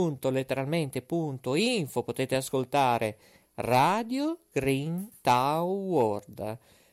www.letteralmente.info potete ascoltare Radio Green Town World,